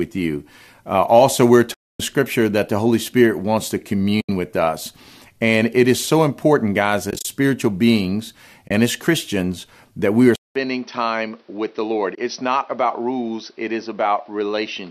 with you. Uh, also, we're told scripture that the Holy Spirit wants to commune with us. And it is so important, guys, as spiritual beings and as Christians, that we are spending time with the Lord. It's not about rules, it is about relationship.